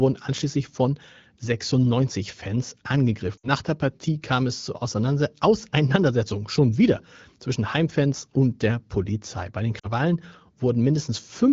wurden anschließend von 96 Fans angegriffen. Nach der Partie kam es zur Auseinander Auseinandersetzung schon wieder zwischen Heimfans und der Polizei. Bei den Krawallen wurden mindestens 15